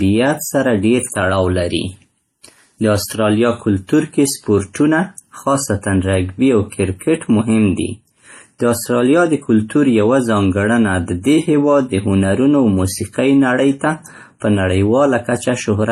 طبیعت سره ډېر تړاو لري. د استرالیا کلتور کې سپورټونه، خاصتاً رګبي او کرکټ، مهم دي. د استرالیا د کلتور یوه ځانګړنه د دې هیواد د هنرونو او موسیقۍ نړۍ ته په نړیواله کچه شهرت